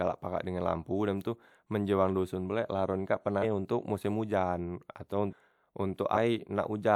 galak parak dengan lampu dem tu men ji wang doson pulek laron kak penane ontok mosim ujan ato ontok ontok ahai nak